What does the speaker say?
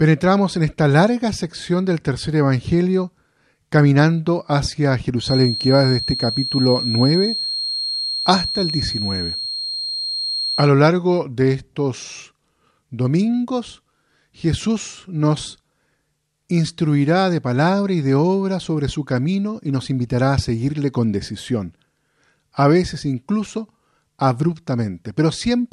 penetramos en esta larga sección del tercer Evangelio caminando hacia Jerusalén, que va desde este capítulo 9 hasta el 19. A lo largo de estos domingos, Jesús nos instruirá de palabra y de obra sobre su camino y nos invitará a seguirle con decisión a veces incluso abruptamente, pero siempre